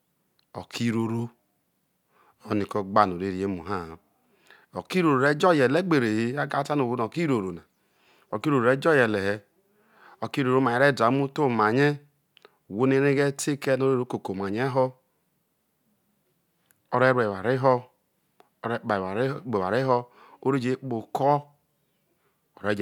okiroro re jo̱ oyele gbe he̱ re ko̱ a ta no̱ ohwo na okiroro ore̱ jo oyele he̱ okiroro re̱ dao umutho oma rie̱ ohwo no̱ ereghe̱ te ke̱ no̱ oro koko oma rie ho̱ o̱ re̱ rue eware ho̱ o̱ rekpa o̱re̱ kpo eware ho̱ o re je̱ kpoho oko̱ o̱re̱